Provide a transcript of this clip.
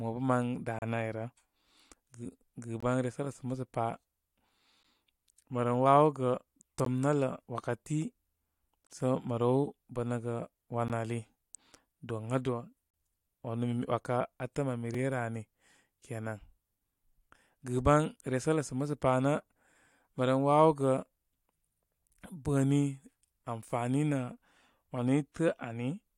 Mo bə mən danə ayrə gɨban resələ sə musə pa, mə re wawow tomnələ wakati sə mə new bənəgə wan ali, donado. Wanti mi mi wakə atəni ami ryə yə ani konan. Giban resələ sə musə panə gə wanu i də ani.